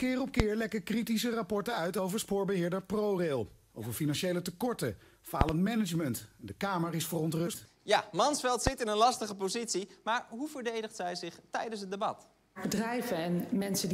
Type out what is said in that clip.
Keer op keer lekken kritische rapporten uit over spoorbeheerder ProRail. Over financiële tekorten, falend management. De Kamer is verontrust. Ja, Mansveld zit in een lastige positie, maar hoe verdedigt zij zich tijdens het debat? Bedrijven en mensen die